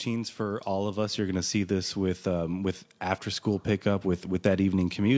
routines for all of us. You're going to see this with um, with after school pickup, with with that evening commute,